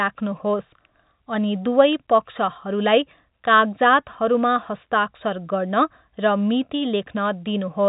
राख्नुहोस्, अनि दुवै पक्षहरूलाई कागजातहरूमा हस्ताक्षर गर्न र मिति लेख्न दिनुहोस्।